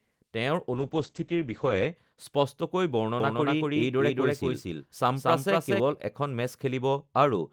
তেওঁৰ অনুপস্থিতিৰ বিষয়ে স্পষ্টকৈ বৰ্ণনা কৰি এইদৰে কৈছিল: ""চাম্প্ৰাছে কেৱল এখন মেচ খেলিব আৰু